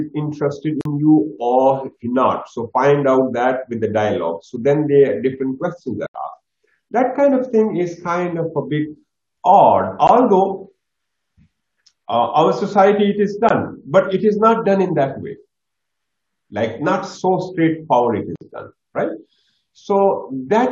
interested in you or not. So find out that with the dialogue. So then the different questions are asked. That kind of thing is kind of a bit odd, although uh, our society it is done, but it is not done in that way. Like not so straightforward it is done, right? So that